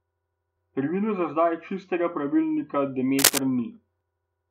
Pri vinu za zdaj čistega pravilnika Demeter ni.